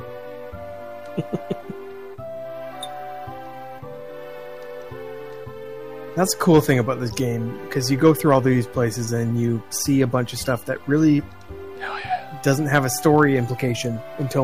That's a cool thing about this game because you go through all these places and you see a bunch of stuff that really oh, yeah doesn't have a story implication until